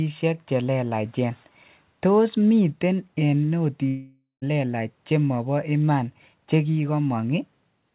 rapishek chelelachen; tos miten en notishek chelelach jemobo iman jekikomong i